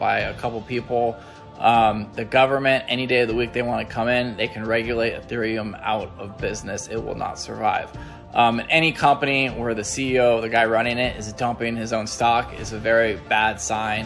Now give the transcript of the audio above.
by a couple people um, the government, any day of the week they want to come in, they can regulate Ethereum out of business. It will not survive. Um, any company where the CEO, the guy running it, is dumping his own stock is a very bad sign.